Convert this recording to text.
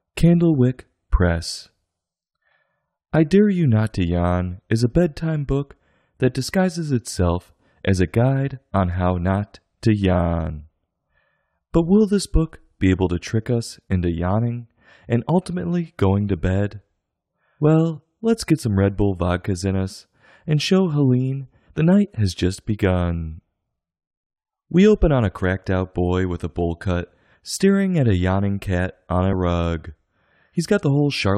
Candlewick Press. I Dare You Not to Yawn is a bedtime book that disguises itself as a guide on how not to yawn. But will this book be able to trick us into yawning and ultimately going to bed? Well, let's get some Red Bull vodkas in us and show Helene the night has just begun. We open on a cracked out boy with a bowl cut staring at a yawning cat on a rug. He's got the whole Charlize